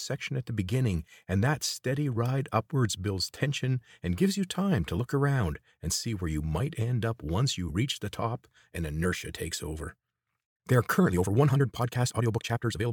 section at the beginning, and that steady ride upwards builds tension and gives you time to look around and see where you might end up once you reach the top and inertia takes over. There are currently over 100 podcast audiobook chapters available